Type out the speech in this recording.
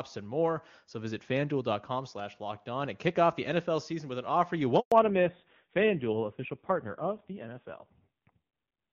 and more. So visit fanduel.com slash locked on and kick off the NFL season with an offer you won't want to miss. FanDuel, official partner of the NFL.